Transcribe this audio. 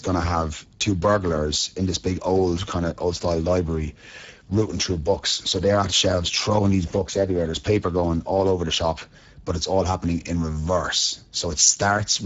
going to have two burglars in this big old kind of old style library rooting through books. So they're at shelves throwing these books everywhere. There's paper going all over the shop. But it's all happening in reverse. So it starts